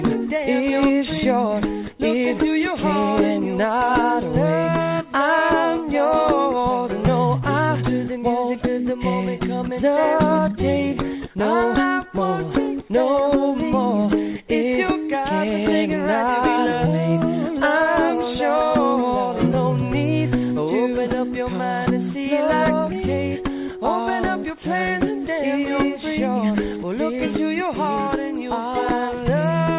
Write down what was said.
today. It's short. Look it into your heart and not will wait. I'm yours. No, I Listen to the music of the moment. Come and dance with me. No more, no I've right to be loved. I'm sure no need to open up your mind and see like me. Open up your plans and damn you be sure. Well, look into your heart and you'll find love.